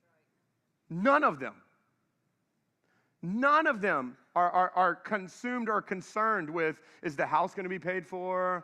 None of them. None of them are, are, are consumed or concerned with is the house going to be paid for?